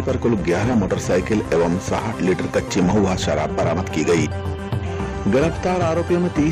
पर कुल 11 मोटरसाइकिल एवं साठ लीटर कच्ची महुआ शराब बरामद की गई गिरफ्तार आरोपियों में 30